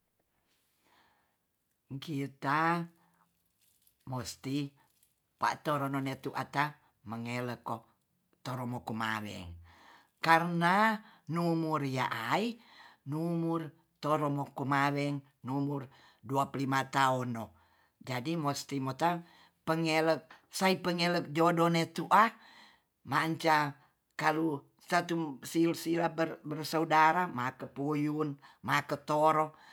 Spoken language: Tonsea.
Kita mosti pateren ne mu ata mengeleko toro moko maren karna numurya ai numur toro moko maweng numur dua puluh lima tahun no jadi mosti mota pengele sai pengelek jodoh ne tu'a manca kalu satu silsilah per bersaudarah makepuyun make toro